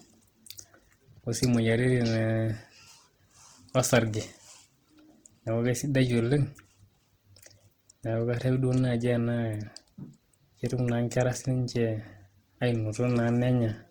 omyuaritin ee osarge, neaku kesidai oooleng neaku karep naaji tenaa ketun nkera si ninche anoto naa nenya